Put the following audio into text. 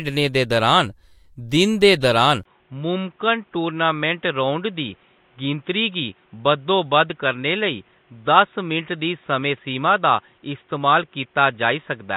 खेढने दे दरान, दिन दे दरान मुमकन टूर्नामेंट राउंड दी गिनतरी गी बद्धोबद्ध करने लेई दस मिंट दी समें सीमा दा इस्तेमाल कीता जाई सकदा